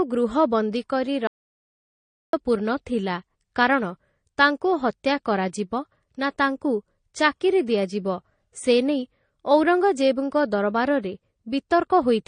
ଗୃହବନ୍ଦୀ କରି ବିପଦପୂର୍ଣ୍ଣ ଥିଲା, କାରଣ ତାଙ୍କୁ ହତ୍ୟା କରାଯିବ ନା ତାଙ୍କୁ ଚାକିରି ଦିଆଯିବ ସେ ନେଇ ଔରଙ୍ଗଜେବ୍‌ଙ୍କ ଦରବାରରେ ବିତର୍କ